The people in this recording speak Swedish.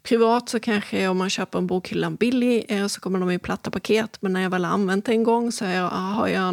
privat så kanske om man köper en bokhylla billig eh, så kommer de i platta paket. Men när jag väl använt det en gång så har jag, har jag